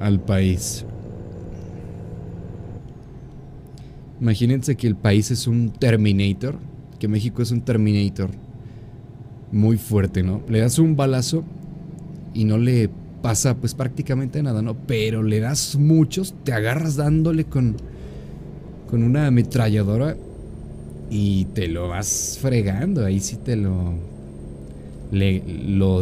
al país. Imagínense que el país es un Terminator, que México es un Terminator muy fuerte, ¿no? Le das un balazo y no le pasa pues prácticamente nada, ¿no? Pero le das muchos, te agarras dándole con, con una ametralladora y te lo vas fregando, ahí sí te lo, lo